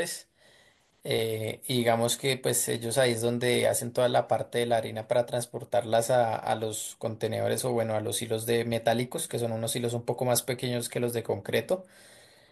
Eh, y digamos que pues ellos ahí es donde hacen toda la parte de la harina para transportarlas a, a los contenedores o bueno, a los hilos de metálicos, que son unos hilos un poco más pequeños que los de concreto.